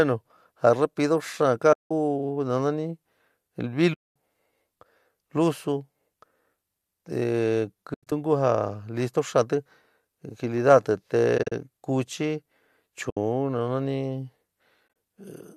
bueno, la rapido xaa kada kua na naní vítu, lusó kítí ku jaa listo xoatí tú dificultad te kochí choun na naní